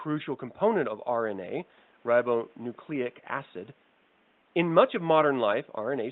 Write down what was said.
crucial component of RNA, ribonucleic acid. In much of modern life, RNA